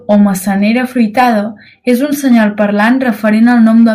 o maçanera fruitada és un senyal parlant referent al nom del